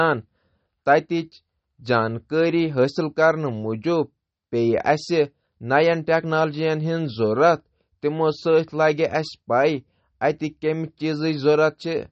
اسہِ چُھ معلوٗمات مُختٔلِف طٔریٖقو زانُن۔ تمن کیا ضرورت چِھ۔